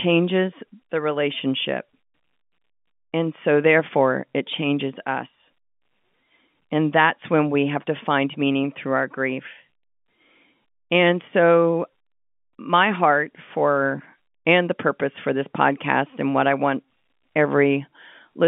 changes the relationship. And so, therefore, it changes us. And that's when we have to find meaning through our grief. And so, my heart for and the purpose for this podcast, and what I want every